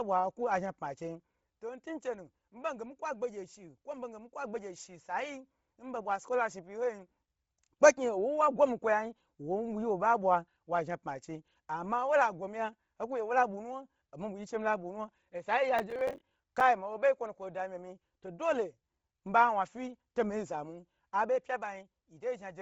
bwa ku azha pma chei to ntun n nchena benge mikuwa gbe gye shi sayi mibo bwa scholarship ho yi kpe kni owoyi wa gwo mi kwo yayi wo yin bo ba bwa wa zha pma chei ama wola gwo miya wola bu nawa amiyi bu gyi che mila bu nuwa saya gye je wye kai magye byi kwo nu kwo dami mi dole miba wan fi to mi zamu aboye pya ba ya yito zha je